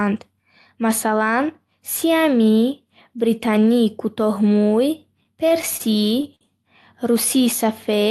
Масалан, сиамӣ, британӣ кӯтоҳмӯй, персӣ, русӣ сафед,